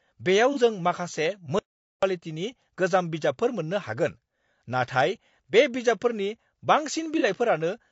बेयाव जों माखासे क्वालिटिनि गोजाम बिजाबफोर मोननो हागोन, नाथाय बे बिजाबफोरनि बांसिन बिलाइफोरानो